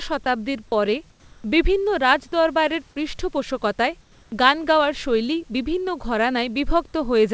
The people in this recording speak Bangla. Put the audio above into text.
শতাব্দীর পরে, বিভিন্ন রাজদরবারের পৃষ্ঠপোষকতায়, গান গাওয়ার শৈলী বিভিন্ন ঘরানায় বিভক্ত হয়ে